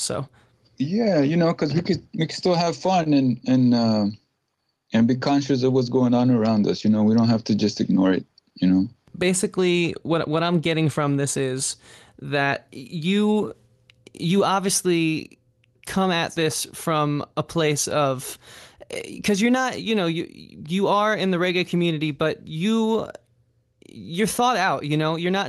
So, yeah, you know, because we could we could still have fun and and uh, and be conscious of what's going on around us. You know, we don't have to just ignore it. You know. Basically, what what I'm getting from this is that you you obviously come at this from a place of because you're not you know you you are in the reggae community but you you're thought out you know you're not